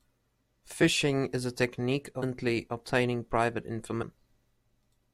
Phishing is a technique of fraudulently obtaining private information.